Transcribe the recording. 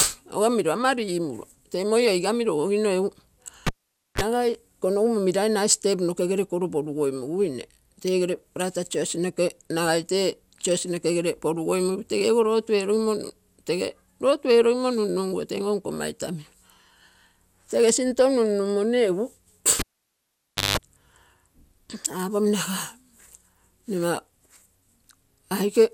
Tege ogo miro ama rimuro tee moi oigani rogogino egu nagai ikonogu muni rai nagai step noke gere koro porugoimuguine tegere barata church noke nagai tee church nokegere porugoimui gu tegeogo lotu eerogimo tee lotu eerogimo nunnunguo tenko nkomma ita mino tege sinto nunnummo mne egu apomino aga ia aike